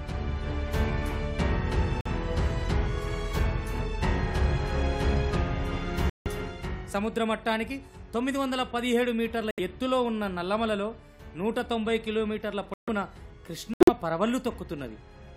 సముద్ర మట్టానికి తొమ్మిది వందల పదిహేడు మీటర్ల ఎత్తులో ఉన్న నల్లమలలో నూట తొంభై కిలోమీటర్ల పొడవున కృష్ణమ్మ పరవళ్ళు తొక్కుతున్నది